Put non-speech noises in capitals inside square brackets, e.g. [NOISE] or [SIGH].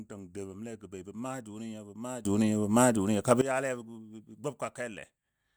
dəngdəng doubəmle bə maa jʊni nyo maa jʊni nyo maa jʊni nyo kabɔ yale ya [HESITATION] gʊbka ƙalle,